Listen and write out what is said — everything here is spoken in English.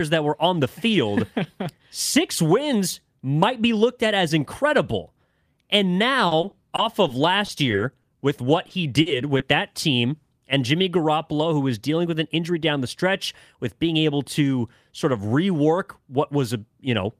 that were on the field, 6 wins might be looked at as incredible. And now, off of last year with what he did with that team and Jimmy Garoppolo, who was dealing with an injury down the stretch, with being able to sort of rework what was a you know